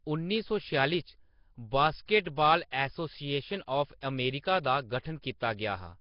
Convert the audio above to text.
उन्नी सौ छेआली च, बास्केटबाल एसोसिएशन ऑफ अमेरिका दा गठन कीता गेआ हा।